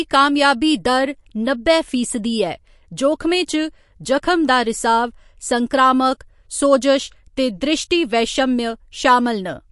कामयाबी दर नब्बै फीसदी ऐ जोखमें च जखम दा रिसाव, संक्रामक, सोजश ते दृष्टिवैषम्य शामल न।